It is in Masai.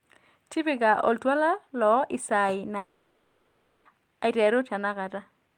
tipika oltuala loo isaai eiteru tenakata